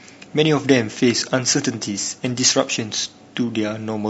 many of them faced uncertainties and disruptions to their normal